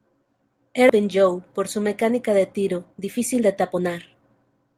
Era "Jumping Joe" por su mecánica de tiro, difícil de taponar.